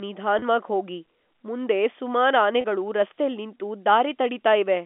ನಿಧಾನ್ವಾಗ್‌ ಹೋಗಿ. ಮುಂದೆ ಸುಮಾರ್ ಆನೆಗಳು ರಸ್ತೆಲ್‌ ನಿಂತು ದಾರಿ ತಡೀತಾ ಇವೆ.